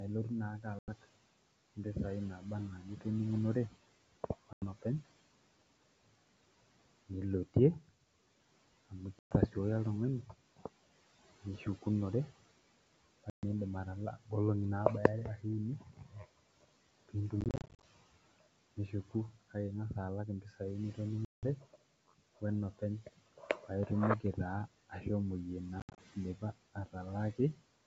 alak anaa enitoningore enopeny nilotie amu kitasoyio oltungani kake indim